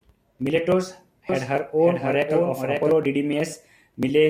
Miletos had her own oracle of Apollo Didymeus